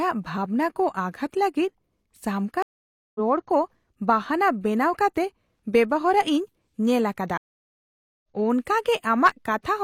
ᱦᱚᱲᱟᱜ ᱵᱷᱟᱵᱱᱟᱠᱚ ᱟᱜᱷᱟᱛ ᱞᱟᱹᱜᱤᱫ ᱥᱟᱢᱠᱟᱥᱟᱹᱴᱤ ᱨᱚᱲᱠᱚ ᱵᱟᱦᱟᱱᱟ ᱵᱮᱱᱟᱣ ᱠᱟᱛᱮᱜ ᱵᱮᱣᱦᱟᱨᱚᱜ ᱤᱧ ᱧᱮᱞ ᱟᱠᱟᱫᱟ ᱚᱱᱠᱟᱜᱮ ᱟᱢᱟᱜ ᱠᱟᱛᱷᱟ